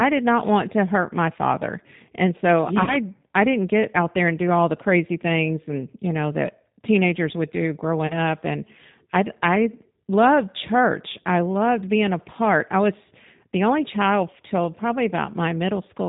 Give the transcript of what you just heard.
I did not want to hurt my father. And so yeah. I, I didn't get out there and do all the crazy things and you know that teenagers would do growing up and I I loved church. I loved being a part. I was the only child till probably about my middle school